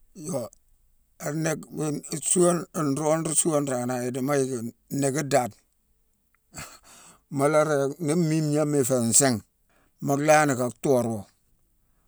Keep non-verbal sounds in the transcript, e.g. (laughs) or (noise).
Yo (unintelligible) nroo ruu suawa nrééghan none i dimo yick nnicki daadena (laughs) mu la ré-ni mimignooma i fé nsiingh mu langhni ka thoorwo,